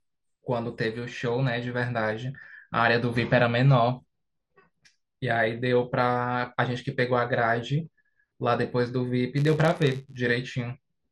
quando teve o show, né, de verdade, a área do VIP era menor, e aí deu pra a gente que pegou a grade lá depois do VIP, deu pra ver direitinho,